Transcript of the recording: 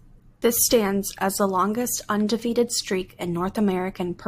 This stands as the longest undefeated streak in North American